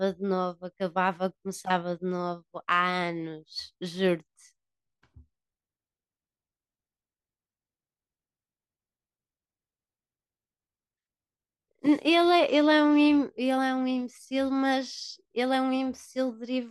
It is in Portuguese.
de novo, acabava, começava de novo, há anos, juro. Ele é, ele é um, im- ele é um imbecil, mas ele é um imbecil